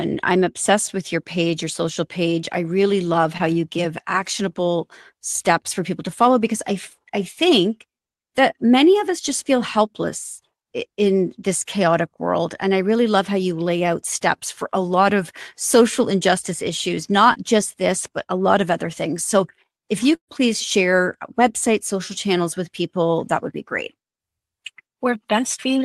I'm obsessed with your page, your social page. I really love how you give actionable steps for people to follow because I, I think that many of us just feel helpless in this chaotic world. And I really love how you lay out steps for a lot of social injustice issues, not just this, but a lot of other things. So if you could please share websites, social channels with people, that would be great. We're best viewed